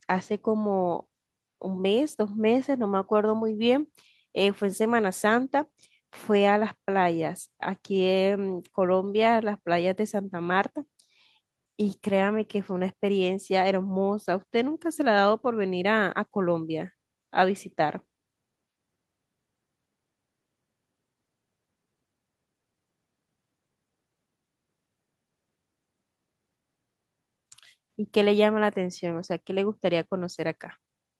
hace como un mes, dos meses, no me acuerdo muy bien, eh, fue en Semana Santa, fue a las playas, aquí en Colombia, las playas de Santa Marta, y créame que fue una experiencia hermosa. ¿Usted nunca se le ha dado por venir a, a Colombia a visitar? ¿Y qué le llama la atención? O sea, ¿qué le gustaría conocer acá?